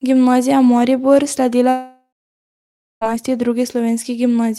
Gimnazije Maribor, sledile osemnajstih drugih slovenskih gimnazij.